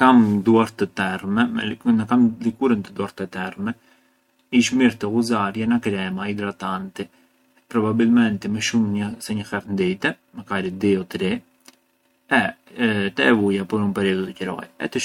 kam duart të terme- na kam likurën te duart e terme, ish mirë na ghuzarja na crema idratanti, probabilmenti më shumë se një herë ndite, makari dy o tri, e të e vuja për un periodu qëroi, e të